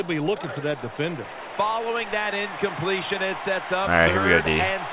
be looking for that defender. Following that incompletion, it sets up All right, here we go, D. and